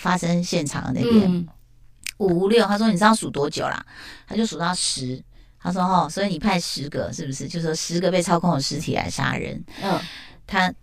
发生现场的那边五六。他说：你知道数多久啦？他就数到十。他说：哈，所以你派十个是不是？就是说十个被操控的尸体来杀人？嗯。他